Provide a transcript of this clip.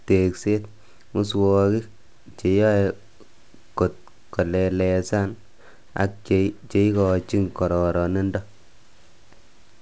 tekset, muswoogik, che yoe got kolelesan ak cheikochin kororonindo.